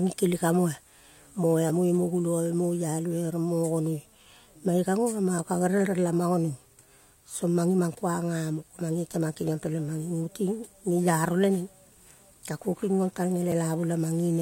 gikele ka-mo-ah. Moa moi mogulo ove moialive, mogonoi mange, mango ka-gerel rel a mang oneng song mange mang kuang ga mo. Mange temang gegiong peleng geiaro lene, ka. Koging gong talge lelavu lamang geneng